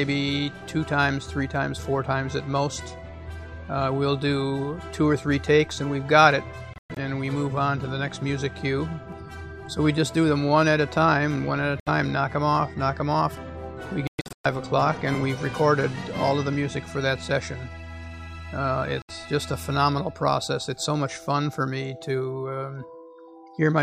maybe two times, three times, four times at most. Uh, we'll do two or three takes and we've got it. And we move on to the next music cue. So we just do them one at a time, one at a time, knock them off, knock them off we get to 5 o'clock and we've recorded all of the music for that session. Uh, it's just a phenomenal process. It's so much fun for me to um, hear my